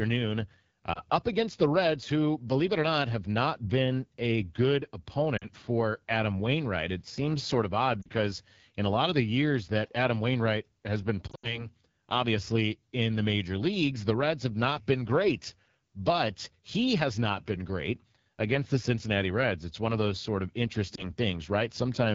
afternoon uh, up against the Reds, who, believe it or not, have not been a good opponent for Adam Wainwright. It seems sort of odd because in a lot of the years that Adam Wainwright has been playing Obviously, in the major leagues, the Reds have not been great, but he has not been great against the Cincinnati Reds. It's one of those sort of interesting things, right? Sometimes